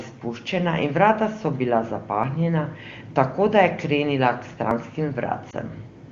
spuščena in vrata so bila zapahnjena, tako da je krenila k stranskim vratcem.